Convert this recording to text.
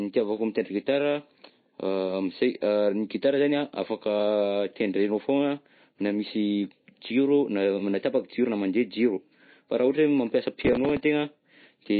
ny itiavako mitendry gitara, amzay ny gitara zany afaka tendrenao foagna na misy jiro, na tapaka jiro na mandeha jiro, fa raha ohatra mampiasa piano ategna, de